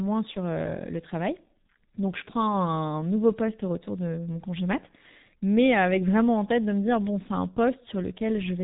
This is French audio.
moins sur euh, le travail. Donc je prends un nouveau poste au retour de mon congé mat, mais avec vraiment en tête de me dire bon, c'est un poste sur lequel je vais